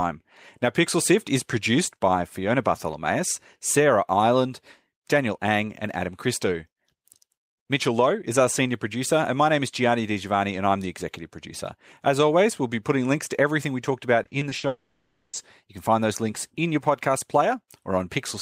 Now, Pixel Sift is produced by Fiona Bartholomaeus, Sarah Ireland, Daniel Ang, and Adam Christou. Mitchell Loh is our senior producer, and my name is Gianni Di Giovanni, and I'm the executive producer. As always, we'll be putting links to everything we talked about in the show You can find those links in your podcast player or on